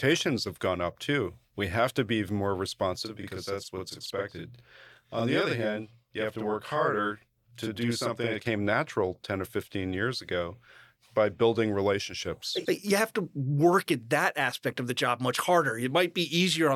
expectations have gone up too. We have to be even more responsive because that's what's expected. On the other hand, you have to work harder to do something that came natural 10 or 15 years ago by building relationships. You have to work at that aspect of the job much harder. It might be easier on